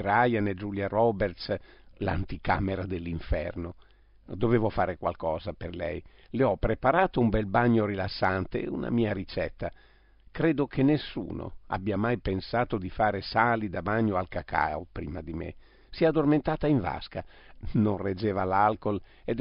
Ryan e Julia Roberts, l'anticamera dell'inferno. Dovevo fare qualcosa per lei. Le ho preparato un bel bagno rilassante una mia ricetta. Credo che nessuno abbia mai pensato di fare sali da bagno al cacao prima di me. Si è addormentata in vasca. Non reggeva l'alcol ed